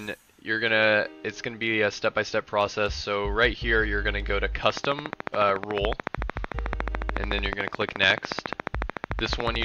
you're gonna, it's gonna be a step-by-step -step process. So right here, you're gonna go to custom uh, rule, and then you're gonna click next. This one you